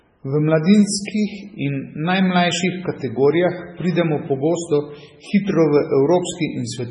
V mladinskih in najmlajših kategorijah pridemo pogosto hitro v evropski in